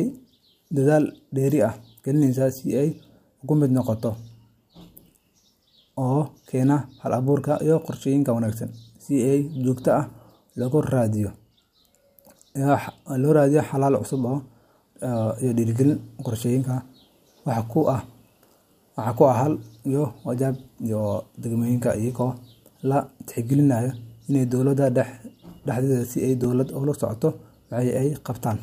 dadaal dheeri ah gelinaysaa sidii ay uga mid noqon lahayd kuwa waxqabadkooda la amaano ama loo arko kuwo tusaale u noqon kara kuwa kale. Tartan noocan ah wuxuu keenaa hal abuur, qorsheyn wanaagsan, iyo in si joogto ah loo raadiyo xalal cusub oo horumarineed. Degmooyinka waxay billaabaan inay si dhab ah u falanqeeyaan dhibaatooyinkooda una diyaariyaan qorshayaal wax ku ool ah oo ku wajahan baahiyaha deegaanka, iyadoo la tixgelinayo in dowladda dhexe ay si dhow ula socoto waxa ay qabtaan.